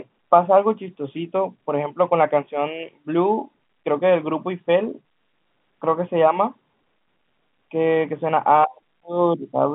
pasa algo chistosito, por ejemplo, con la canción Blue, creo que del grupo Eiffel, creo que se llama, que, que suena a...